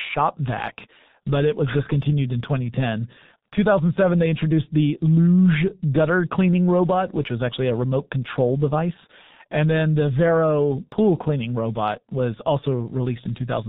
shop vac, but it was discontinued in 2010. 2007, they introduced the Looj gutter cleaning robot, which was actually a remote control device. And then the Verro pool cleaning robot was also released in